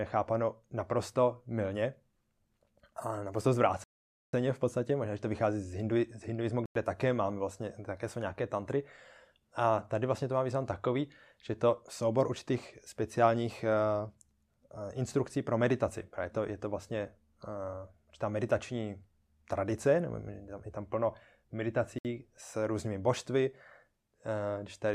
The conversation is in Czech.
je chápano naprosto milně a naprosto zvráceně v podstatě, možná, že to vychází z, hindu, z hinduismu, kde také máme vlastně, také jsou nějaké tantry. A tady vlastně to má význam takový, že to soubor určitých speciálních uh, instrukcí pro meditaci. Je to, je to vlastně uh, ta meditační tradice, nebo je tam plno meditací s různými božstvy, když tady